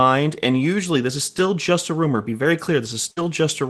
mind, and usually this is still just a rumor. Be very clear, this is still just a